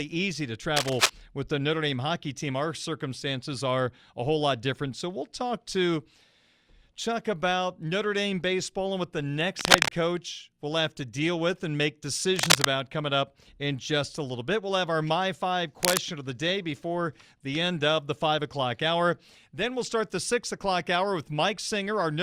easy to travel with the Notre Dame hockey team. Our circumstances are a whole lot different. So we'll talk to Chuck, about Notre Dame baseball and what the next head coach will have to deal with and make decisions about coming up in just a little bit. We'll have our My Five question of the day before the end of the five o'clock hour. Then we'll start the six o'clock hour with Mike Singer, our